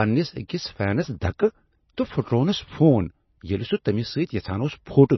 پننس أکس فینس دکہٕ تہٕ فٹروونس فون ییلِہ سُہ تٔمِس سۭتۍ یژھان اوس فوٹو